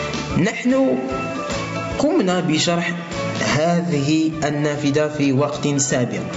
نحن قمنا بشرح هذه النافذة في وقت سابق